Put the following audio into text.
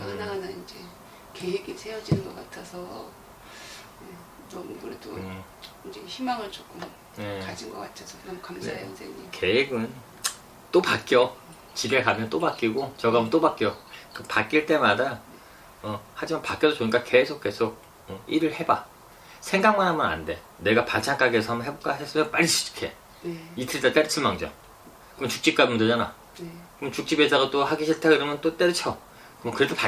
음. 하나하나 이제 계획이 세워지는 것 같아서 네, 너무 그래도 음. 이제 희망을 조금 네. 가진 것 같아서 너무 감사해요 네. 선생님 계획은 또 바뀌어 집에 가면 또 바뀌고 저 가면 또 바뀌어 그 바뀔 때마다 어, 하지만 바뀌어도 좋으니까 계속 계속 어, 일을 해봐 생각만 하면 안 돼 내가 반찬 가게에서 한번 해볼까 해서 빨리 시작해 네. 이틀 다 때려칠망정 그럼 죽집 가면 되잖아. 네. 그럼 죽집 에사가또 하기 싫다 그러면 또 때려쳐. 그럼 그래도